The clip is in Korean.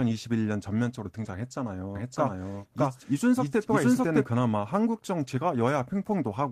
2021년 아, 전면적으로 등장했잖아요. 그러니까 이, 이준석 대표가 있을 때는 그나마 한국 정치가 여야 핑퐁도 하고